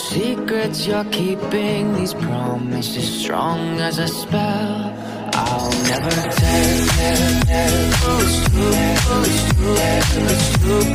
secrets you're keeping These promises strong as a spell I'll never tell, tell, tell It's true, it's true, it's true